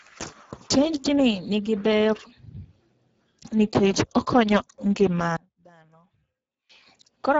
Tijni ni gi ber nikech okonyo ngima dhano. Koro